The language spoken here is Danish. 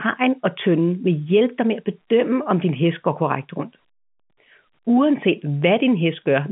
stregen og tynden vil hjælpe dig med at bedømme, om din hest går korrekt rundt. Uanset hvad din hest gør,